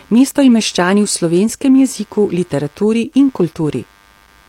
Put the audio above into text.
Mesto in meščani v slovenskem jeziku, literaturi in kulturi.